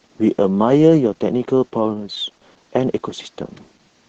we admire your technical prowess and ecosystem